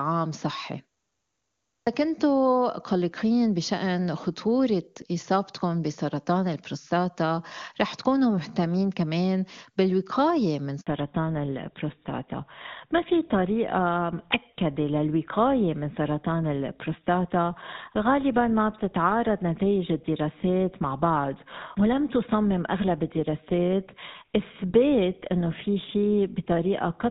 طعام صحي كنتوا قلقين بشأن خطورة إصابتكم بسرطان البروستاتا رح تكونوا مهتمين كمان بالوقاية من سرطان البروستاتا ما في طريقة مؤكدة للوقاية من سرطان البروستاتا غالبا ما بتتعارض نتائج الدراسات مع بعض ولم تصمم أغلب الدراسات إثبات أنه في شيء بطريقة